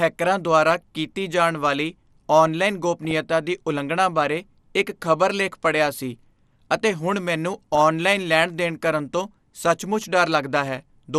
ਹੈਕਰਾਂ ਦੁਆਰਾ ਕੀਤੀ ਜਾਣ ਵਾਲੀ ਔਨਲਾਈਨ ਗੋਪਨੀਯਤਾ ਦੀ ਉਲੰਘਣਾ ਬਾਰੇ ਇੱਕ ਖ਼ਬਰ ਲੇਖ ਪੜ੍ਹਿਆ ਸੀ, ਅਤੇ ਹੁਣ ਮੈਨੂੰ ਔਨਲਾਈਨ ਲੈਣ ਦੇਣ ਕਰਨ ਤੋਂ ਸੱਚਮੁੱਚ ਡਰ ਲੱਗਦਾ ਹੈ